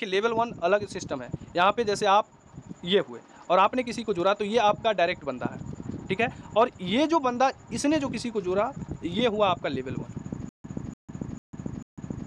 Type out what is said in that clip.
level one अलग system है यहाँ पे जैसे आप ये हुए और आपने किसी को जोड़ा तो ये आपका डायरेक्ट बंदा है ठीक है और ये जो बंदा इसने जो किसी को जोड़ा ये हुआ आपका लेवल वन